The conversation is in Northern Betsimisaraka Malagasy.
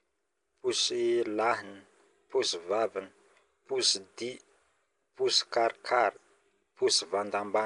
posy lahiny, posy vaviny, posy dy, posy karikary, posy vandambandagna